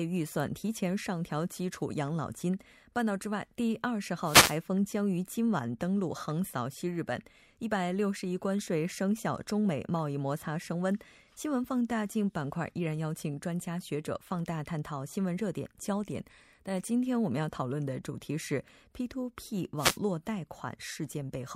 预算，提前上调基础养老金。半岛之外，第二十号台风将于今晚登陆，横扫西日本。一百六十亿关税生效，中美贸易摩擦升温。新闻放大镜板块依然邀请专家学者放大探讨新闻热点焦点。那今天我们要讨论的主题是 P to P 网络贷款事件背后。